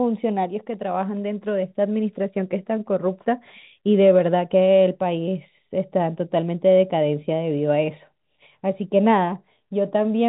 funcionarios que trabajan dentro de esta administración que es tan corrupta y de verdad que el país está en totalmente decadencia debido a eso. Así que nada, yo también